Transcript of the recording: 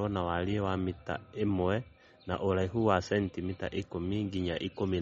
na warie wa mita imwe na ũraihu wa sentimita ikũmi nginya ikũmi